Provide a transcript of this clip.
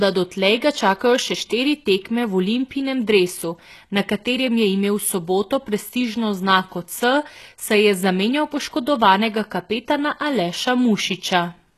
dotlej ga čakajo še štiri tekme v Olimpijinem dresu, na katerem je imel v soboto prestižno oznako C, saj je zamenjal poškodovanega kapetana Aleša Mušiča.